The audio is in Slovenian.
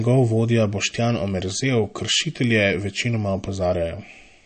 njegov vodja Boštjan Omerzel, kršitelje večinoma opozarjajo.